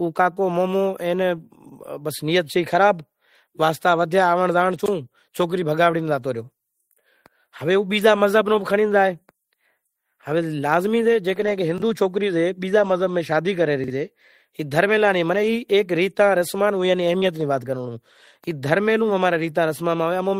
پسے میکے سئہ، میکے ناں پسے وڑے زائے رو، آوے سے مائیٹاں میں ہاریاں میں، ٹھیک اے ناں۔ ائنا علاوہ پسے ورے پسے آوے پسے منتر وگیرہ جیکو بی سے دہوڑا وگیرا جیکو بی سے کھولاواں سیں۔ ان بیزی وات ای سے کی اماں رو